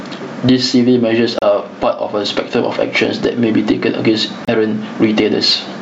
these civil measures are part of a spectrum of actions that may be taken against errant retailers